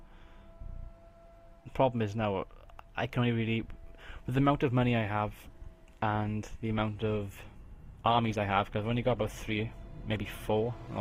the problem is now I can only really with the amount of money I have and the amount of armies I have, because I've only got about three, maybe four, I'm